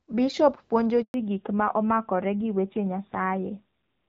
Bishop puonjo ji gik ma omakore gi weche Nyasaye.